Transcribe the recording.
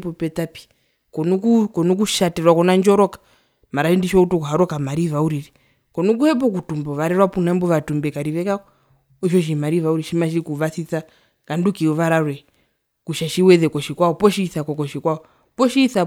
pupetapi kona kutjaterwa konandjoroka mara indi tjiwautu okuhara okamariva uriri kona kuhepa okutumba ovarerwa mbwena imba ovatumbe karive kako itjo tjimariva uriri tjimatjikuvasisa ngandu keyuva kutja tjiweze kotjikwae poo tjisako kotjikwao poo tjizapo